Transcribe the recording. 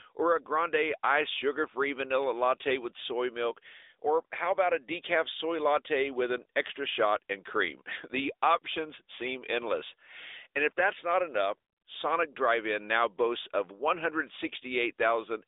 or a grande iced sugar free vanilla latte with soy milk, or how about a decaf soy latte with an extra shot and cream? The options seem endless. And if that's not enough, Sonic Drive In now boasts of 168,894